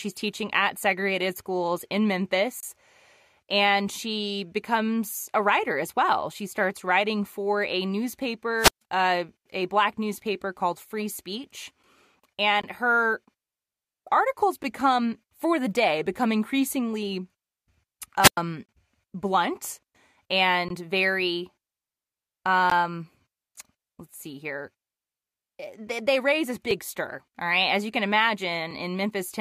She's teaching at segregated schools in Memphis and she becomes a writer as well. She starts writing for a newspaper, uh, a black newspaper called Free Speech, and her articles become for the day become increasingly um, blunt and very um, let's see here they, they raise this big stir. All right. As you can imagine, in Memphis,